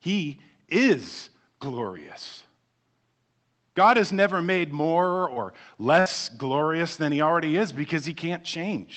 He is glorious. God is never made more or less glorious than he already is because he can't change.